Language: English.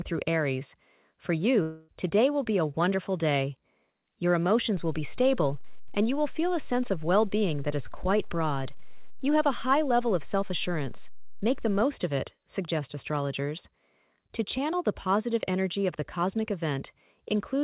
through Aries. For you, today will be a wonderful day. Your emotions will be stable, and you will feel a sense of well being that is quite broad. You have a high level of self assurance. Make the most of it, suggest astrologers. To channel the positive energy of the cosmic event, include